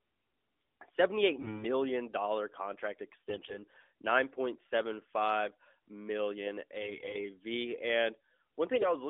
$78 million contract extension, 9.75 million AAV. And one thing I was